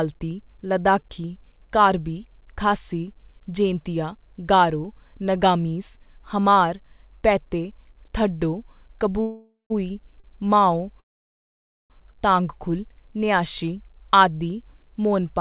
Balti, Ladakhi, Karbi, Khasi, Jaintia, Garo, Nagamese, Hmar, Paite, Thadou, Kabui, Mao, Tangkhul, Nyishi, Adi, Monpa,